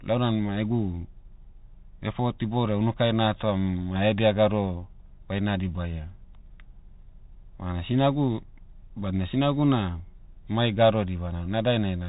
lau dan ma egu, effort iboudai unukai na'hatom, maedia gado, baina dibaia. Bana sinagu- badna sinagu na, mai gado dibana na dainai na